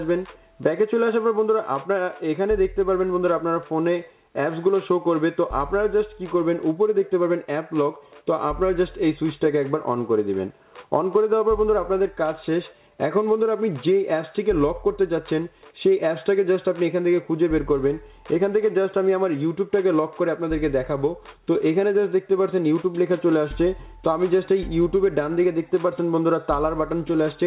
আসবেন ব্যাকে চলে আসার পর বন্ধুরা আপনারা এখানে দেখতে পারবেন বন্ধুরা আপনারা ফোনে অ্যাপসগুলো শো করবে তো আপনারা জাস্ট কি করবেন উপরে দেখতে পারবেন অ্যাপ লক তো আপনারা জাস্ট এই সুইচটাকে একবার অন করে দিবেন অন করে দেওয়ার পর বন্ধুরা আপনাদের কাজ শেষ এখন বন্ধুরা আপনি যে অ্যাপসটিকে লক করতে যাচ্ছেন সেই অ্যাপসটাকে জাস্ট আপনি এখান থেকে খুঁজে বের করবেন এখান থেকে জাস্ট আমি আমার ইউটিউবটাকে লক করে আপনাদেরকে দেখাবো তো এখানে জাস্ট দেখতে পাচ্ছেন ইউটিউব লেখা চলে আসছে তো আমি জাস্ট এই ইউটিউবের ডান দিকে দেখতে পাচ্ছেন বন্ধুরা তালার বাটন চলে আসছে